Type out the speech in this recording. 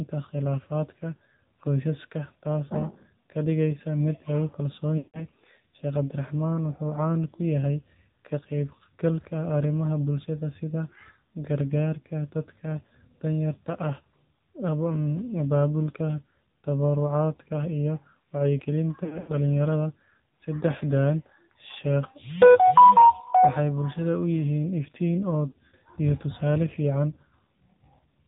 khilaafaadka qoysaska, taasoo ka dhigaysa mid lagu kalsoon Sheikh Cabdiraxmaan wuxuu caan ku yahay ka qaybgalka arrimaha bulshada sida gargaarka dadka danyarta ah, abaabulka tabarucaadka iyo wacyigelinta dhalinyarada. Saddexdaan sheekh waxay bulshada u yihiin iftiin iyo tusaale fiican.